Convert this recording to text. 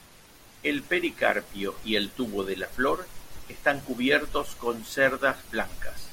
El pericarpio y el tubo de la flor están cubiertos con cerdas blancas.